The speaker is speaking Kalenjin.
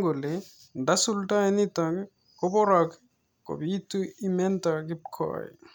kole ndesuldai nitok koporok kobitu imenindo kipkoi